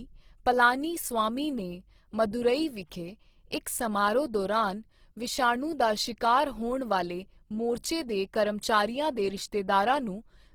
ਪਲਾਨੀਸਵਾਮੀ ਨੇ ਮਦੁਰੈਈ ਵਿਖੇ ਇੱਕ ਸਮਾਰੋਹ ਦੌਰਾਨ ਵਿਸ਼ਾਣੂ ਦਾ ਸ਼ਿਕਾਰ ਹੋਣ ਵਾਲੇ ਮੋਰਚੇ ਦੇ ਕਰਮਚਾਰੀਆਂ ਦੇ ਰਿਸ਼ਤੇਦਾਰਾਂ ਨੂੰ